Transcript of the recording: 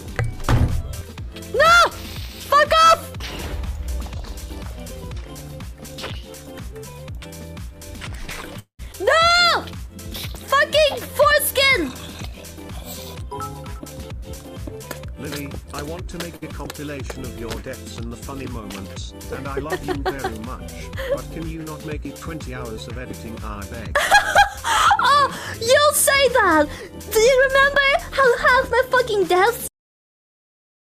No! I want to make a compilation of your deaths and the funny moments, and I love you very much, but can you not make it 20 hours of editing, I beg? oh, you will say that! Do you remember how half my fucking deaths